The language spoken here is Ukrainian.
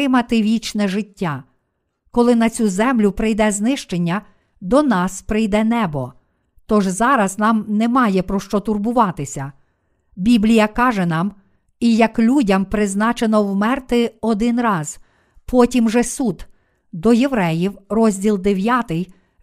вічне життя. Коли на цю землю прийде знищення, до нас прийде небо. Тож зараз нам немає про що турбуватися. Біблія каже нам, і як людям призначено вмерти один раз, потім же суд до Євреїв, розділ 9,